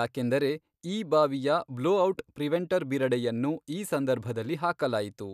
ಯಾಕೆಂದರೆ ಈ ಬಾವಿಯ ಬ್ಲೊಔಟ್ ಪ್ರಿವೆಂಟರ್ ಬಿರಡೆಯನ್ನು ಈ ಸಂದರ್ಭದಲ್ಲಿ ಹಾಕಲಾಯಿತು.